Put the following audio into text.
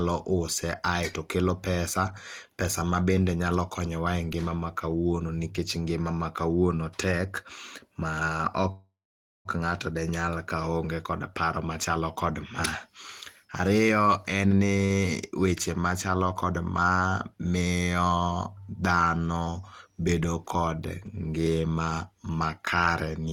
use aeto kelo pesa, pesa mabende nyalo konyowa e ngima ma kawuono nikech ngima ma kawuono tek, ma ok ng'ato denyal ka oonge kod paro machalo kod ma. Ario en ni weche machalo kod ma mio dhano bedo kod ngima makare